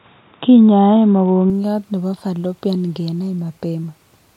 Kinyai mokongiot nebo fallopian ngeni mapema